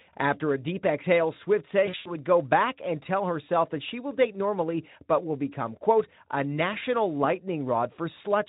After a deep exhale, Swift says she would go back and tell herself that she will date normally, but will become, quote, a national lightning rod for slut